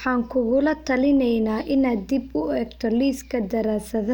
Waxaan kugula talineynaa inaad dib u eegto liiska daraasadaha